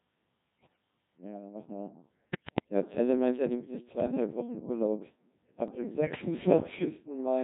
Ja, mach mal. Ja, Zelle meinte, er nimmt sich zweieinhalb Wochen Urlaub ab dem 26. Mai.